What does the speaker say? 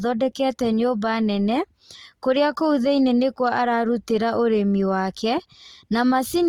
athondekete nyũmba nene, kũrĩa kũu thĩinĩ nĩ ararutĩra ũrĩmi wake. Na macini